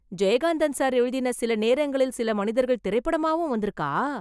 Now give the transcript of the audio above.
Jayakanthan sir எழுதின சில நேரங்களில் சில மனிதர்கள் திரைப்படமாவும் வந்துருக்கா?